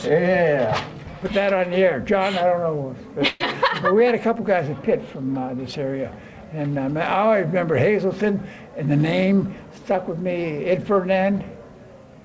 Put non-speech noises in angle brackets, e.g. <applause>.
Yeah. Put that on the air. John, I don't know. But, uh, <laughs> but we had a couple guys at Pitt from uh, this area. And um, I always remember Hazleton, and the name stuck with me, Ed Fernand